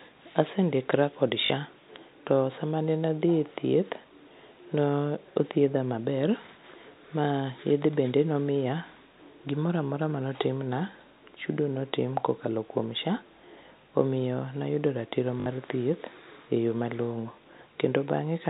Asendikra kod SHA to samane adhie thieth ne othiedha maber ma yedhe bende ne omiya, gimoro amora ne otimna, chudo notim kokalo kuom SHA, omiyo nayudo ratiro mar thieth e yoo malong'o. Kendo bange